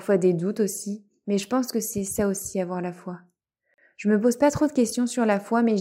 parfois des doutes aussi. Mais je pense que c'est ça aussi, avoir la foi. Je me pose pas trop de questions sur la foi, mais je